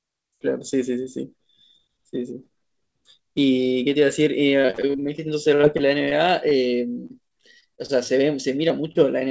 Claro, sí, sí, sí, sí, sí, sí. ¿Y qué te iba a decir? Y, eh, me dijiste entonces ¿verdad? que la NBA, eh, o sea, se ve, se mira mucho la